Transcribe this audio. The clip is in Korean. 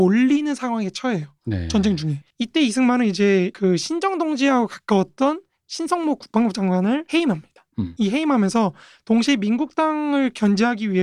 몰리는 상황에 처해요. 네. 전쟁 중에. 이때 이승만은 이제 그 신정동지하고 가까웠던 신성모 국방부 장관을 해임합니다. 음. 이 해임하면서 동시에 민국당을 견제하기